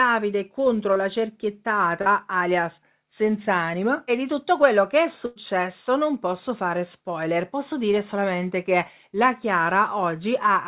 Davide contro la cerchiettata, alias Senz'anima, e di tutto quello che è successo non posso fare spoiler, posso dire solamente che la Chiara oggi ha